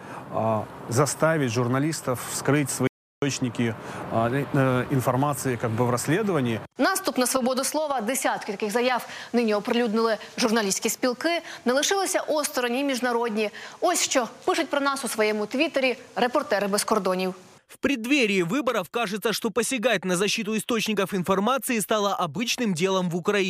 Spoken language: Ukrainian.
заставить журналистов вскрити свої істочники інформації э, как бы в розслідуванні. Наступ на свободу слова, десятки таких заяв нині оприлюднили журналістські спілки. Не лишилися осторонь і міжнародні. Ось що пишуть про нас у своєму твіттері репортери без кордонів. В преддверии выборов кажется, что посягать на защиту источников информации стало обычным делом в Украине.